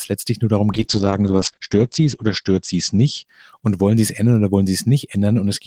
es letztlich nur darum geht zu sagen, sowas stört sie es oder stört sie es nicht und wollen sie es ändern oder wollen sie es nicht ändern und es